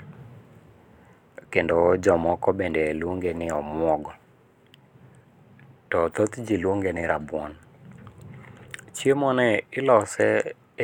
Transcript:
kendo jomoko bende luonge ni omuogo. To thoth ji luonge ni rabuon. Chiemo ni ilose e